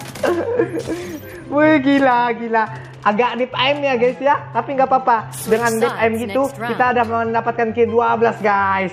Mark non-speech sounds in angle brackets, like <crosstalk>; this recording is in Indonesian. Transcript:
<laughs> Wih gila gila agak deep aim ya guys ya tapi nggak apa-apa dengan deep aim gitu kita ada mendapatkan k 12 guys